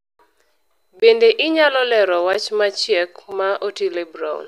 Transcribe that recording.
Bende inyalo lero wach machiek ma Otile Brown